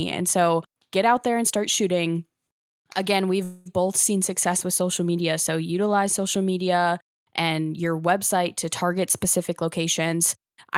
And so get out there and start shooting, again, we've both seen success with social media. So utilize social media and your website to target specific locations. I